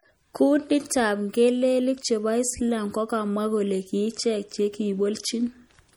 Kundit ap mgelelik chepo Islam kokamwa kole kiicheket chekiipolchin